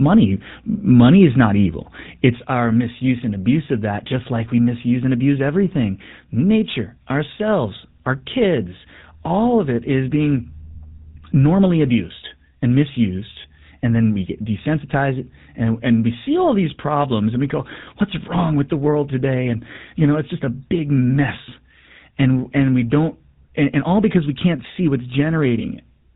money. Money is not evil. It's our misuse and abuse of that, just like we misuse and abuse everything. Nature, ourselves, our kids, all of it is being normally abused and misused and then we get desensitized it and, and we see all these problems and we go what's wrong with the world today and you know it's just a big mess and and we don't and, and all because we can't see what's generating it